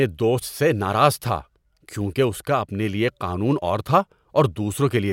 دوست سے ناراض تھا کیونکہ اس کا اپنے لیے قانون اور تھا اور دوسروں کے لیے